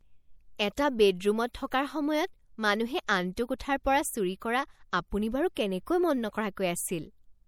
এটা বেডৰুমত থকাৰ সময়ত মানুহে আনটো কোঠাৰ পৰা চুৰি কৰা আপুনি বাৰু কেনেকৈ মন নকৰাকৈ আছিল?